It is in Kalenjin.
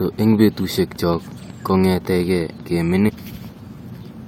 eng betusiek chog kongete kemining